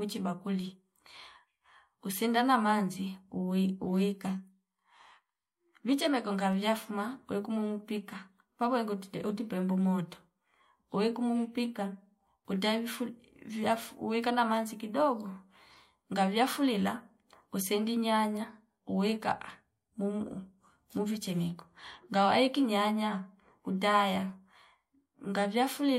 mwichi bakuli usinda na manzi uwi- uwika viche megonga viya fuma wekumumu pika pabwe ngot teute pembu moto wekumumu pika utalifu viyafu uweka na manzi kidogo ngaviya fulila usindi nyanya uweka mumu muvi chemeko ngawa eki nyanya utaya ngavia